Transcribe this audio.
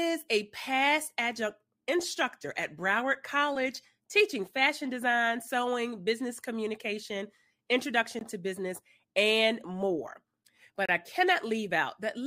is a past adjunct instructor at Broward College, teaching fashion design, sewing, business communication, introduction to business, and more. But I cannot leave out that